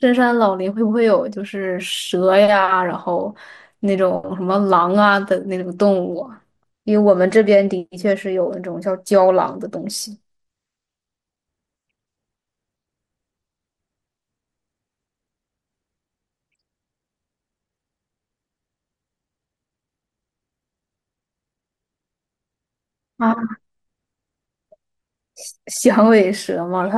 深山老林会不会有就是蛇呀，然后那种什么狼啊的那种动物啊因为我们这边的确是有那种叫郊狼的东西。啊，响尾蛇嘛，它